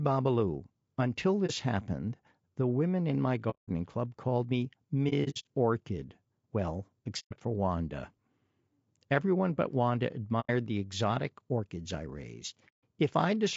Babalu, until this happened, the women in my gardening club called me Ms. Orchid. Well, except for Wanda. Everyone but Wanda admired the exotic orchids I raised. If I